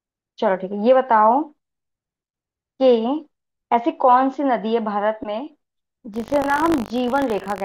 चलो ठीक है ये बताओ कि ऐसी कौन सी नदी है भारत में जिसे ना हम जीवन रेखा